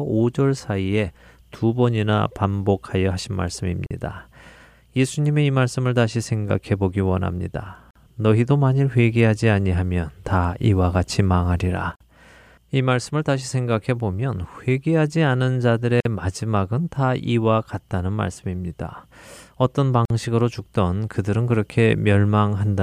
5절 사이에 두 번이나 반복하여 하신 말씀입니다. 예수님의 이 말씀을 다시 생각해 보기 원합니다. 너희도 만일 회개하지 아니하면 다 이와 같이 망하리라. 이 말씀을 다시 생각해 보면 회개하지 않은 자들의 마지막은 다 이와 같다는 말씀입니다. 어떤 방식으로 죽던 그들은 그렇게 멸망한다는